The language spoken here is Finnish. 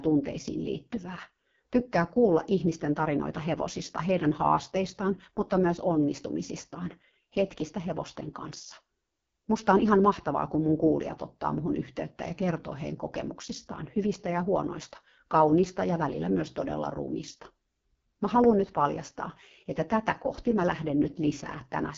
tunteisiin liittyvää tykkää kuulla ihmisten tarinoita hevosista, heidän haasteistaan, mutta myös onnistumisistaan, hetkistä hevosten kanssa. Musta on ihan mahtavaa, kun mun kuulijat ottaa muhun yhteyttä ja kertoo heidän kokemuksistaan, hyvistä ja huonoista, kaunista ja välillä myös todella rumista. Mä haluan nyt paljastaa, että tätä kohti mä lähden nyt lisää tänä